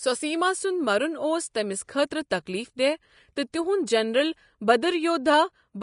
سوسیما سُنٛد مرُن اوس تٔمِس خٲطرٕ تکلیٖف دہ تہٕ تہنٛد جنرل بھدریودھا